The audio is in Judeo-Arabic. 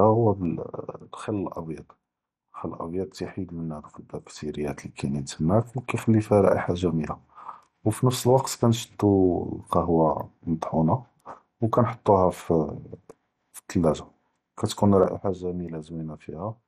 דיאלהא היא ב אלח’ל אלאביאד, אלח’ל אלאביאד תיחאד מינה דאוק אלבקטיריאת לי כאיןין תמאק ו כאיכ’לי ריח’ה זואינה, ו פי נאפס אלוווקט כנתשדו קפה מתחונה, ו כנהטוהא פ לثلאג’ה כתכון ריח’ה זואינה זוינה פיה,